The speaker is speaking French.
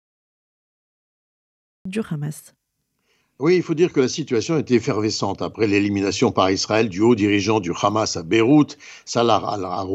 du Hamas. Oui, il faut dire que la situation est effervescente après l'élimination par Israël du haut dirigeant du Hamas à Beyrouth, Salah al-Harouri,